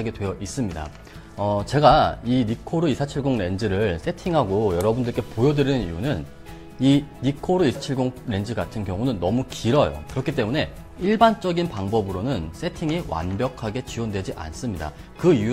되어 있습니다. 어, 제가 이 니코르 2470 렌즈를 세팅하고 여러분들께 보여드리는 이유는 이 니코르 2470 렌즈 같은 경우는 너무 길어요. 그렇기 때문에 일반적인 방법으로는 세팅이 완벽하게 지원되지 않습니다. 그 이유를